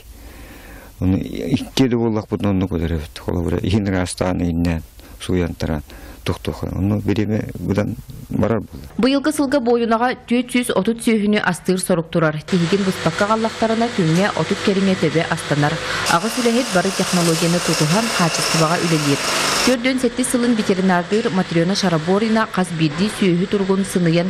Оны иккеді олақ бұнды көтеріп, қолы бұра, ең растан, ең суянтаран тұқтықы. Оны береме бұдан барар болды. Бұйылғы сылғы бойынаға 430 сүйіні астыр сорық тұрар. Тегеген бұспаққа қаллақтарына күнне 30 керіңе төбе астанар. Ағы сүләхет бары технологияны тұтуған қачыстыбаға үлелер. сәтті сылын ветеринардыр Матриона Шараборина қаз бірді сүйі тұрғын сыныян